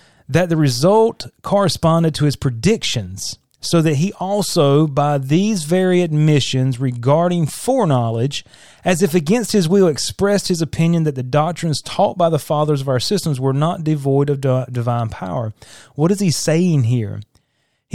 that the result corresponded to his predictions so that he also, by these very admissions regarding foreknowledge, as if against his will, expressed his opinion that the doctrines taught by the fathers of our systems were not devoid of divine power. What is he saying here?